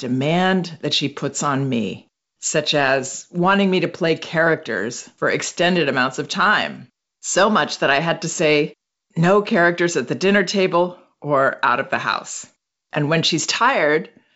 demand that she puts on me, such as wanting me to play characters for extended amounts of time. So much that I had to say no characters at the dinner table, or out of the house. And when she's tired,